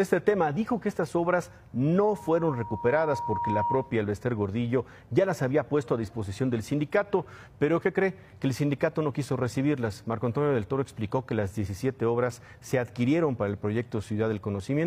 este tema. Dijo que estas obras no fueron recuperadas porque la propia Lester Gordillo ya las había puesto a disposición del sindicato, pero ¿qué cree? Que el sindicato no quiso recibirlas. Marco Antonio del Toro explicó que las 17 obras se adquirieron para el proyecto Ciudad del Conocimiento,